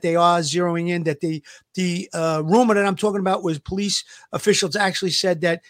they are zeroing in that the the uh, rumor that I'm talking about was police officials actually said that